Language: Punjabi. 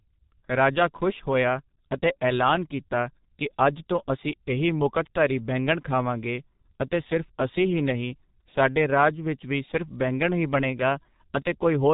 ਰਾਜਾ ਖੁਸ਼ ਹੋਇਆ ਅਤੇ ਐਲਾਨ ਕੀਤਾ ਕਿ ਅੱਜ ਤੋਂ ਅਸੀਂ ਇਹੀ ਮੁਕਟਧਾਰੀ ਬੈਂਗਣ ਖਾਵਾਂਗੇ ਅਤੇ ਸਿਰਫ ਅਸੀਂ ਹੀ ਨਹੀਂ, ਸਾਡੇ ਰਾਜ ਵਿੱਚ ਵੀ ਸਿਰਫ ਬੈਂਗਣ ਹੀ ਬਣੇਗਾ ਅਤੇ ਕੋਈ ਹੋਰ